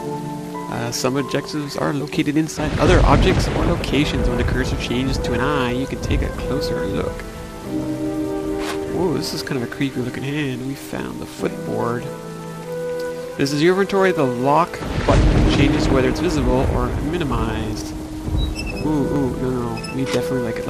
Uh, some objectives are located inside other objects or locations. When the cursor changes to an eye, you can take a closer look. Whoa, this is kind of a creepy looking hand. We found the footboard. This is your inventory. The lock button changes whether it's visible or minimized ooh, ooh, no, no, we definitely like it